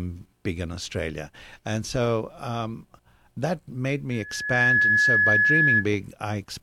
big in Australia. And so um, that made me expand. And so by dreaming big, I